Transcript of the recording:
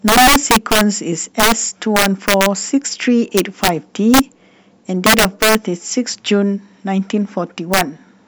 number sequence is S two one four six three eight five D and date of birth is six June nineteen forty one